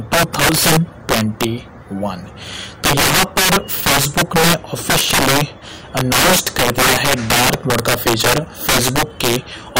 2021 तो यहाँ पर Facebook ने ऑफिशियली अनाउंस्ड कर दिया है डार्क मोड का फीचर Facebook की